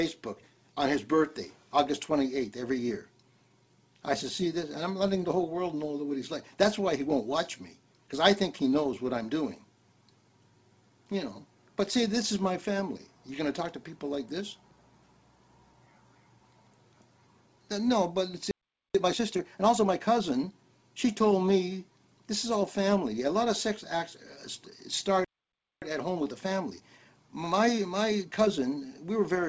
Facebook on his birthday. August 28th every year. I said, see this, and I'm letting the whole world know what he's like. That's why he won't watch me, because I think he knows what I'm doing. You know, but see, this is my family. You're going to talk to people like this? Uh, no, but see, my sister and also my cousin, she told me this is all family. A lot of sex acts uh, start at home with the family. My my cousin, we were very